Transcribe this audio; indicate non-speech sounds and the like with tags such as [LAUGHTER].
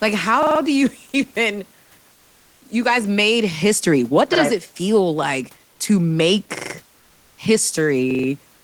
like how do you [LAUGHS] even you guys made history. What does right. it feel like to make history